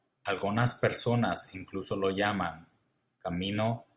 Algunas personas incluso lo llaman "Camino